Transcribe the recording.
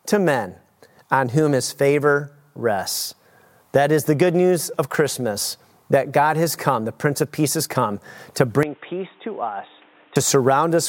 to men on whom his favor rests. That is the good news of Christmas that God has come, the Prince of Peace has come to bring peace to us, to surround us